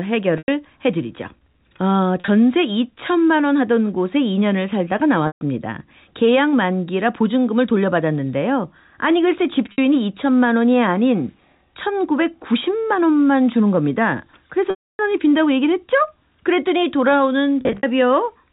해결을 해드리죠. 어, 전세 2천만 원 하던 곳에 2년을 살다가 나왔습니다. 계약 만기라 보증금을 돌려받았는데요. 아니 글쎄 집주인이 2천만 원이 아닌 1,990만 원만 주는 겁니다. 그래서 원이 빈다고 얘기를 했죠? 그랬더니 돌아오는 대답이요.